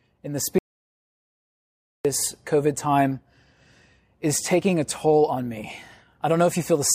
in the spirit this COVID time is taking a toll on me. I don't know if you feel the